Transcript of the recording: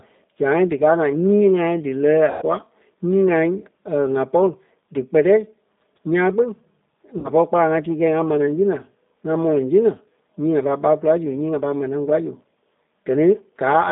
zãa díkaa naa nyii ŋai dí lɛɣɛ a kûa nyii ŋai ŋa pɔri díkpɛtɛ ńyãa kpîŋ pɔri kpâlaŋ ŋa tii kɛi ŋa manaa si naa, ŋa mɔlɔŋ si naa, nyii ŋa pai ɓá kula zu nyii ŋa pâi manaa kula zu. Gɛ ni káa a